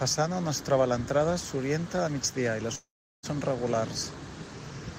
façana on es troba l'entrada s'orienta a migdia i les són regulars.